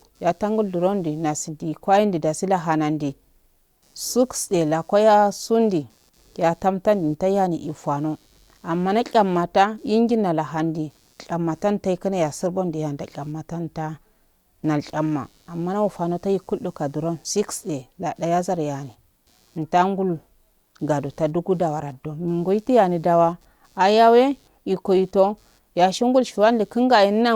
yatan gull durondo nasidi kwaindi lasi nahanan ndi suks a lakweya sundi yatam tam tan hani ufano amma na chan matu injin na handi chamata tai kuneya surbundiya nal chan mate nal chame mota nal chama amma nai fano taikuldo kadaron six a nuda yazar yahe ntangul ngadoko dugudu warado ngoitiyahe dawa ayaw ikoito yashingu shuwalgu kuna inalgo